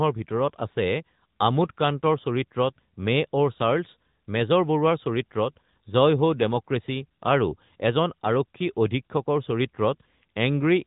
ভিতৰত আছে আমোদ কান্তৰ চৰিত্ৰত মেইন ঔৰ চাৰ্লছ, মেজৰ বৰুৱাৰ চৰিত্ৰত জয় হো ডেম'ক্ৰেচি, আৰু এজন আৰক্ষী অধীক্ষৰ চৰিত্ৰত এংগ্ৰি